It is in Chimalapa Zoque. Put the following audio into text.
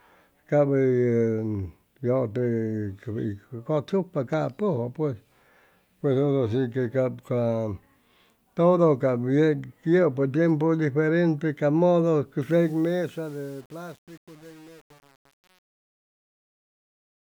cap hʉy yʉte cʉtsucpa capʉjʉ pues pero shi que cap ca y todo capo yeg yʉpʉ tiempu diferente modo tec mesa de plasticu tec masa de madera tec todo